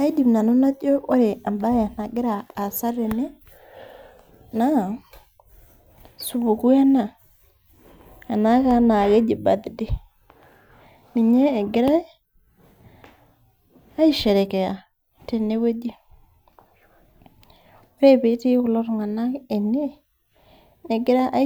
aidim nanu najo ore embaye nagira aasa tenewueji naa supukuu ena, anaa keji birthday, ninye egirai aisherekea tene wueji. Ore pee etii kulo tung'ana ene, negira